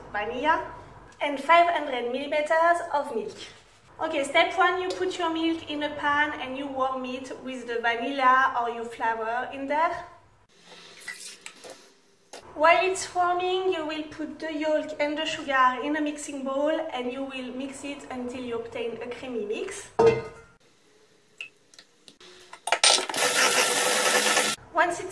vanilla. And 500 milliliters of milk. Okay, step one, you put your milk in a pan and you warm it with the vanilla or your flour in there. While it's warming, you will put the yolk and the sugar in a mixing bowl and you will mix it until you obtain a creamy mix. Once it's